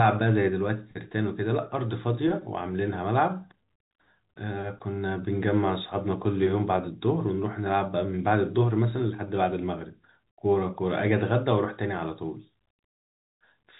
ملعب بقى زي دلوقتي ترتان وكده لا ارض فاضيه وعاملينها ملعب آه، كنا بنجمع اصحابنا كل يوم بعد الظهر ونروح نلعب بقى من بعد الظهر مثلا لحد بعد المغرب كوره كوره اجي اتغدى واروح تاني على طول